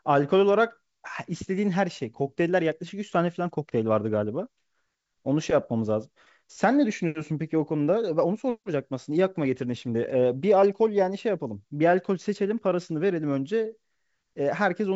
alkol olarak ha, istediğin her şey. Kokteyller yaklaşık 100 tane falan kokteyl vardı galiba. Onu şey yapmamız lazım. Sen ne düşünüyorsun peki o konuda? Ben onu soracaktım aslında. İyi aklıma getirdin şimdi. Ee, bir alkol yani şey yapalım. Bir alkol seçelim, parasını verelim önce. Ee, herkes onu